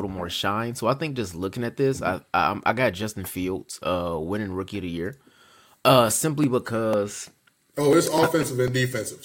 more shine. So I think just looking at this, I I, I got Justin Fields uh winning rookie of the year. Uh simply because Oh, it's offensive and defensive.